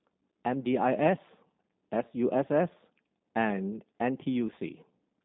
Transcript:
M D I S S U S S and N T U C